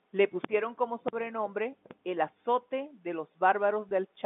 Le pusieron como sobrenombre ""el azote de los bárbaros del